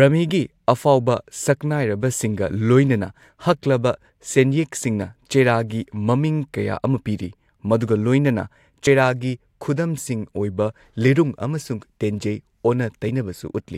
ꯕ꯭ꯔꯍꯃꯤꯒꯤ ꯑꯐꯥꯎꯕ ꯁꯛꯅꯥꯏꯔꯕꯁꯤꯡꯒ ꯂꯣꯏꯅꯅ ꯍꯛꯂꯕ ꯁꯦꯟꯌꯦꯛꯁꯤꯡꯅ ꯆꯦꯔꯥꯒꯤ ꯃꯃꯤꯡ ꯀꯌꯥ ꯑꯃ ꯄꯤꯔꯤ, ꯃꯗꯨꯒ ꯂꯣꯏꯅꯅ ꯆꯦꯔꯥꯒꯤ ꯈꯨꯗꯝꯁꯤꯡ ꯑꯣꯏꯕ ꯂꯤꯔꯨꯡ ꯑꯃꯁꯨꯡ ꯇꯦꯟꯖꯩ ꯑꯣꯅ ꯇꯩꯅꯕꯁꯨ ꯎꯠꯂꯤ꯫